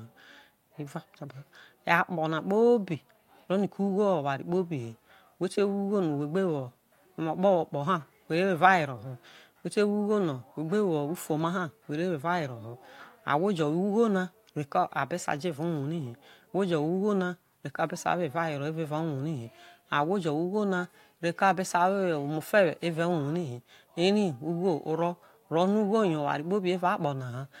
ha, akpo̠ na kpobi o̠ro̠no̠ ko ugho ho oware kpobi hi, whe te wo ugho no whe gbe wo omakpokpo ha whe ta wo evawero̠ ho̠, whe te wo ugho no whe gbe woh ufuoma ha whe ta wo evawero ho, ahwo jo wo ugho na reko abe sa jo eva uwo ro hi ahwo jo wo ugho na reko abe sa wo omofowe̠ evao̠ uwo ri hi eri ugho oro̠, o̠re̠no̠ ugho yo oware kpobi evao akpo na ha